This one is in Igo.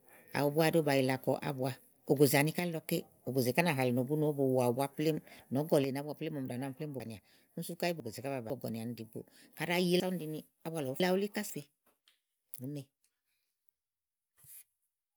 awu búá ɛɖi ba yila kɔ ábua ògòzè àni ká elílɔké ògòzè àni ká nàha lèe no gúnù ówó bo wu awu búá plémú nɔ̀ɔ́gɔ̀ lèe màa ɔmi ɖàa nɔ ámi bògòzè ká ba bànià úni sú káyì bɔ̀gɔ̀nì àni ɖìi gboò kàɖi à yila wulé kása úni ɖi ni ábua lɔ ɔ̀ɔ́ fe ùú ne.